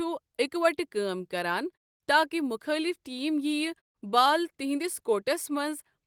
اکۄٹہٕ کٲم کران تاکہ مُخٲلف ٹیم ییہِ بال تہنٛدِس کورٹس منٛز